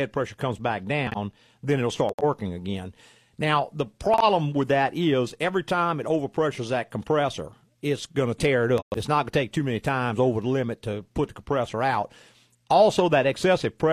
head pressure comes back down, then it'll start working again. Now, the problem with that is every time it overpressures that compressor, it's going to tear it up. It's not going to take too many times over the limit to put the compressor out. Also, that excessive